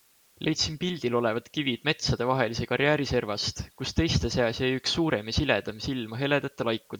Leidsin pildil olevad kivid metsade vahelise karjääri servast, kus teiste seas jäi üks suurem ja siledam silma heledate laikude